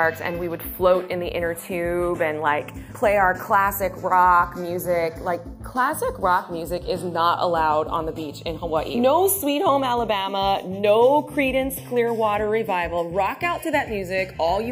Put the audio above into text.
and we would float in the inner tube and like play our classic rock music. Like classic rock music is not allowed on the beach in Hawaii. No Sweet Home Alabama, no Creedence Clearwater Revival. Rock rock out to that music all you